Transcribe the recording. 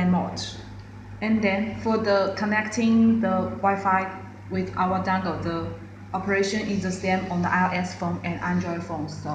mode. And then for the connecting the Wi-Fi with our dongle, the operation is the same on the iOS phone and Android phone.